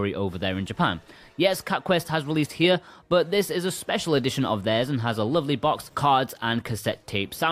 over there in Japan. Yes, Cat Quest has released here, but this is a special edition of theirs and has a lovely box, cards, and cassette tape